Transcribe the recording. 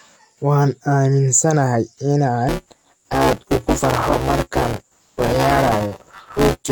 "Waan aaminsanahay inaan aad ugu farxo markaan u ciyaarayo xulkeyga